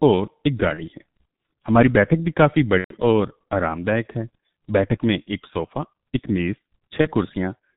और एक गाड़ी है हमारी बैठक भी काफ़ी बड़ी और आरामदायक है बैठक में एक सोफ़ा एक मेज़ छः कुर्सियाँ